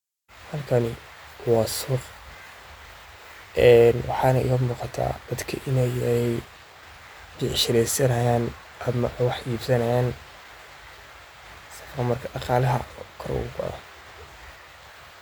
Halkani wa suuq een waxayna ilamugata dadka inay necshireysanayan ama ay wax ibsani xayan, sifo marka dagalaha kor ogukoco.